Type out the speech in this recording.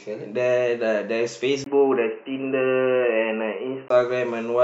there there there's Facebook there's Tinder and like Instagram and what